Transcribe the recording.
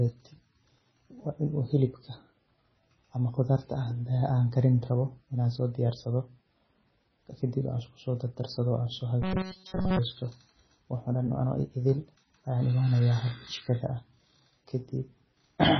wa inu hilibka ama qudarta an sodiyarsado kadib an iskusodarsado an sohagajisto woxo dan ano idil ayan imanaya jikada kaadib